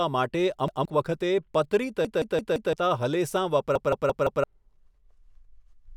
માટે અમુક વખતે પતરી તરીકે ઓળખાતા હલેસાં વપરાય છે.